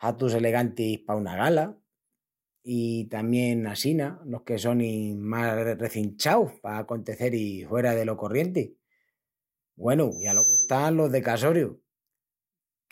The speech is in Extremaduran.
hatus elegantis pa una gala i tamién assina los que sonin más recinchaus pa aconteceris huera delo corrienti. Güenu, i alogu están los de casoriu